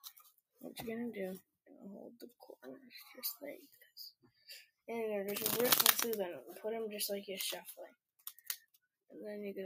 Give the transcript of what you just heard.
What you're gonna do, you're gonna hold the corners just like this. And you're gonna just through them and put them just like you're shuffling. And then you're gonna